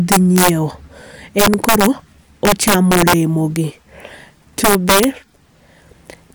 odhi nyiewo en koro ochamo olemo gi. To be